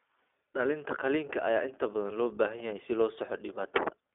Dhallinta qaliinka ayaa inta badan loo baahan yahay si loo saxo dhibaatada.